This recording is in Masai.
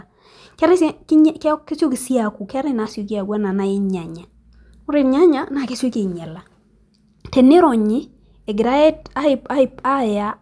keetae naasioki aaku anaa naaji ilnyanya. ore ilnyanya naa kesioki aingiala. tenironnyi egirae aaya.